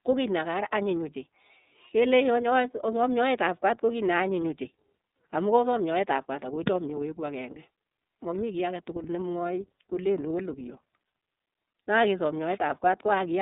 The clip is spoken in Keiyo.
ko kiy nekara anyiny ochei. kelei onyoat osom nyoet ap kaat ko kiy ne anyiny ochei, amu kosam nyoet ap kat ak ochamie oeku akeng'e, mamii kiy ake tuul ne mwae koleen olo kiyo, taa kisom nyoet ap kaat kokakiyan